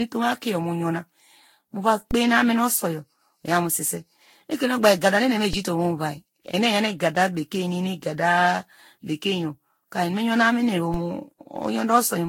okrenu enu eyan igada bekein yorka oyonde uso mu